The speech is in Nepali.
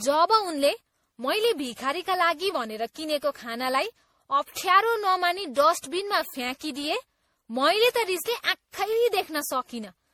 जब उनले मैले भिखारीका लागि भनेर किनेको खानालाई अफ्ठ्यारो नमानी डस्टबिनमा फ्याँकिदिए, मैले त रिसले आँखै देख्न सकिनँ।